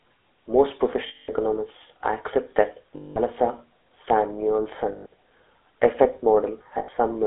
Most professional economists accept that the Balassa-Samuelson effect model has some